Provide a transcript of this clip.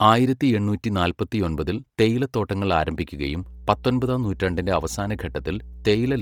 ആയിരത്തി എണ്ണൂറ്റി നാല്പത്തിയൊൻപതിൽ തേയിലത്തോട്ടങ്ങൾ ആരംഭിക്കുകയും പത്തൊൻപതാം നൂറ്റാണ്ടിന്റെ അവസാനഘട്ടത്തിൽ തേയില